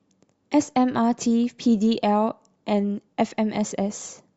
S M R T P D L and F M S S